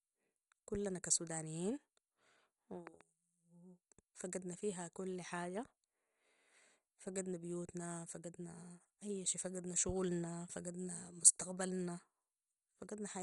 كلنا كسودانيين وفقدنا فيها كل حاجه فقدنا بيوتنا وفقدنا أي شيء فقدنا شغولنا وفقدنا مستقبلنا فقدنا